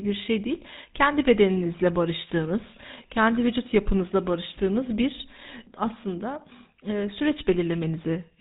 bir şey değil. Kendi bedeninizle barıştığınız, kendi vücut yapınızla barıştığınız bir aslında e, süreç belirlemenizi